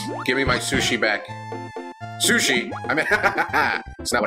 Give me my sushi back. Sushi! I meant- It's not what I